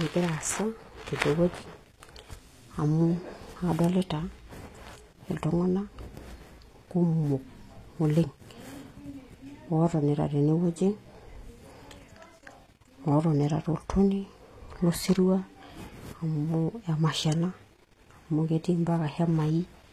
nagira aasa amu adolita iltung'anak kumok oleng' ootonita tene wueji, ootonita toltonei lo sirua amu emasho ena amu keti mpaka hemai,